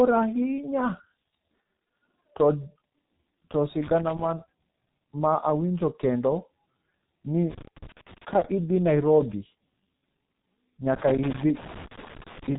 ahinya to to sigana man mawinjo kendo ni ka idhii nairobi nyaka idhi